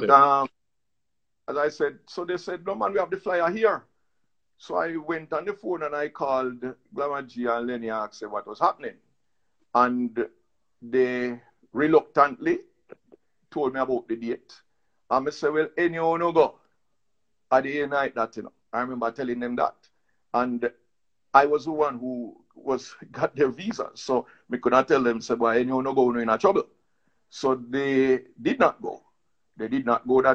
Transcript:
um, as I said, so they said, no man, we have the flyer here. So I went on the phone and I called Glamour G and Lenny asked what was happening. And they reluctantly told me about the date. And I said, well, anyhow, no go. At the night that, you know. I remember telling them that. And I was the one who was got their visa. So we could not tell them, say, well, anyone no go, no in trouble. So they did not go. They did not go that